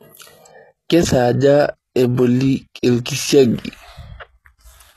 Kesaaja eboli orkisiagi?